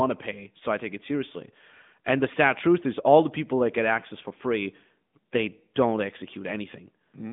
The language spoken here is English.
to pay, so I take it seriously." And the sad truth is, all the people that get access for free, they don't execute anything. Mm-hmm.